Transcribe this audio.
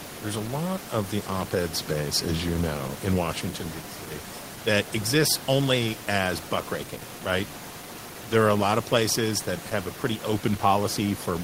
there's a lot of the op-ed space, as you know, in Washington D.C. that exists only as buck right? There are a lot of places that have a pretty open policy for